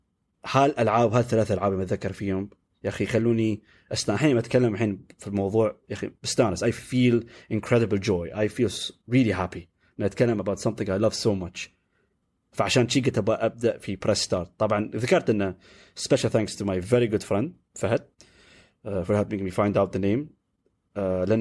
هالالعاب هالثلاث العاب اللي اتذكر فيهم يا اخي خلوني استانس اتكلم الحين في الموضوع يا اخي بستانس اي فيل incredible joy اي فيل ريلي هابي اني اتكلم about something I love so much فعشان شي قلت ابغى ابدا في بريس ستارت طبعا ذكرت انه سبيشال ثانكس تو ماي فيري جود فريند فهد uh, for helping me find out the name uh, لانه